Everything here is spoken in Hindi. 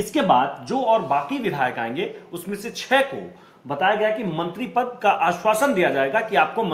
इसके बाद जो और बाकी विधायक आएंगे उसमें से छह को बताया गया कि मंत्री पद का आश्वासन दिया जाएगा कि आपको